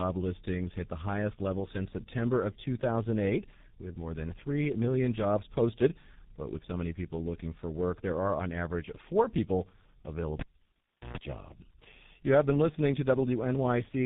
job listings hit the highest level since September of 2008, with more than 3 million jobs posted. But with so many people looking for work, there are on average four people available job. You have been listening to WNYC's